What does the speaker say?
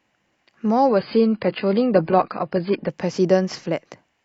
more were seen patrolling the block opposite the president's flat